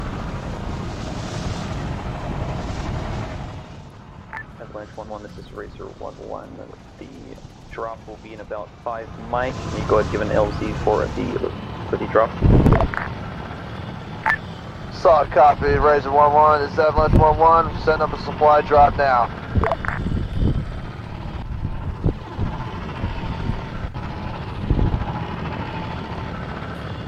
1-1, this is Razor 1-1. The drop will be in about 5 mic. Can you go ahead and give an LZ for the, for the drop? Solid copy, Razor 1-1, it's Avalanche 1-1, send up a supply drop now.